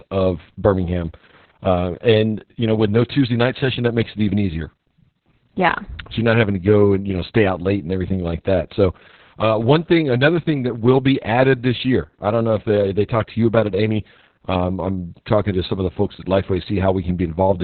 of Birmingham. Uh, and, you know, with no Tuesday night session, that makes it even easier. Yeah. So you're not having to go and, you know, stay out late and everything like that. So, uh, one thing, another thing that will be added this year. I don't know if they, they talked to you about it, Amy. Um, I'm talking to some of the folks at Lifeway, see how we can be involved